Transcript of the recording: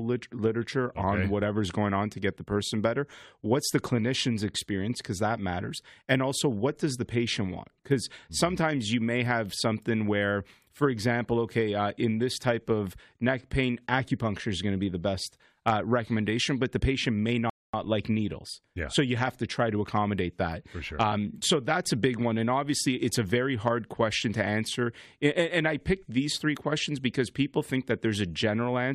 lit- literature okay. on whatever's going on to get the person better. What's the clinician's experience because that matters, and also what does the patient want. Because sometimes you may have something where, for example, okay, uh, in this type of neck pain, acupuncture is going to be the best uh, recommendation, but the patient may not like needles. Yeah. So you have to try to accommodate that. For sure. Um, so that's a big one. And obviously, it's a very hard question to answer. And, and I picked these three questions because people think that there's a general